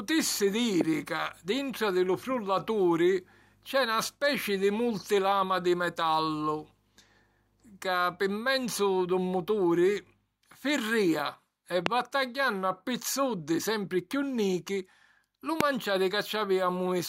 putissi diri ca dintra di lu frullaturi c'è na speci di multilama di metallu ca, pi menzu d'un muturi, firrìa e va tagghiannu a pizzuddi sempri chiù nichi lu manciari ca ci avìamu misu